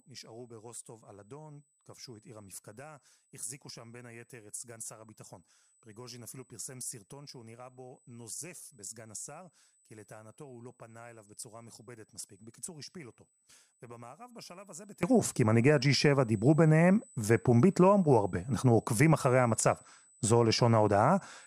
נשארו ברוסטוב על אדון, כבשו את עיר המפקדה, החזיקו שם בין היתר את סגן שר הביטחון. פריגוז'ין אפילו פרסם סרטון שהוא נראה בו נוזף בסגן השר, כי לטענתו הוא לא פנה אליו בצורה מכובדת מספיק. בקיצור, השפיל אותו. ובמערב בשלב הזה בטירוף, כי מנהיגי ה-G7 דיברו ביניהם, ופומבית לא אמרו הרבה, אנחנו עוקבים אחרי המצב. זו לשון ההודעה,